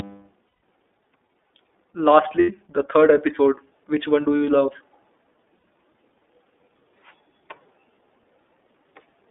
Lastly, the third episode, 'Which One Do You Love?